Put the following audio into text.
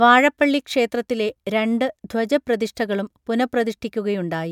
വാഴപ്പള്ളിക്ഷേത്രത്തിലെ രണ്ടു ധ്വജപ്രതിഷ്ഠകളും പുനഃപ്രതിഷ്ഠിക്കുകയുണ്ടായി